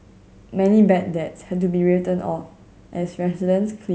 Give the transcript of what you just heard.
many bad debts had to be written off as residents